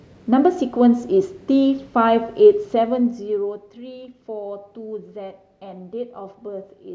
number sequence is T five eight seven zero three four two Z and date of birth is